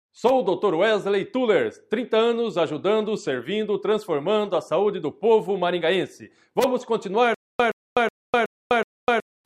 Sou o Dr. Wesley Tullers, 30 anos ajudando, servindo, transformando a saúde do povo maringaense. Vamos continuar